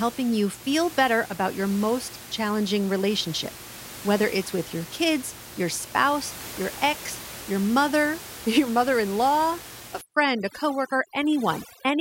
helping you feel better about your most challenging relationship, whether it's with your kids, your spouse, your ex, your mother, your mother in law, a friend, a coworker, anyone,